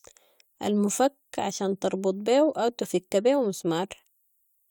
المفك عشان تربط بيهو او تفك بيهو مسمار.